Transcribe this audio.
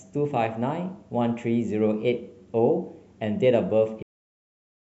two five nine one three zero eight O and date of birth